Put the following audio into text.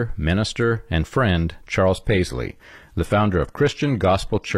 minister, and friend, Charles Paisley, the founder of ChristianGospelChurch.org